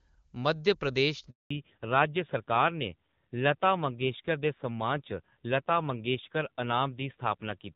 मध्य प्रदेश राज्य सरकार ने लता मंगेशकर दे सम्मान च लता मंगेशकर अनाम दी स्थापना